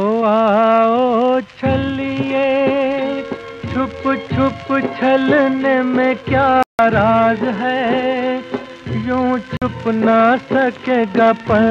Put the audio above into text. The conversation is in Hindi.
आओ छलिए छुप छुप छलने में क्या राज है यूं छुप ना सकेगा